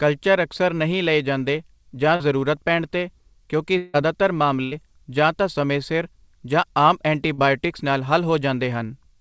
Culture ਅਕਸਰ ਨਹੀਂ ਲਏ ਜਾਂਦੇ ਜਾਂ ਜ਼ਰੂਰਤ ਪੈਣ ਤੇ ਕਿਉਂਕਿ ਜ਼ਿਆਦਾਤਰ ਮਾਮਲੇ ਜਾਂ ਤਾਂ ਸਮੇਂ ਸਿਰ ਜਾਂ ਆਮ ਐਂਟੀਬਾਇਓਟਿਕਸ ਨਾਲ ਹੱਲ ਹੋ ਜਾਂਦੇ ਹਨ।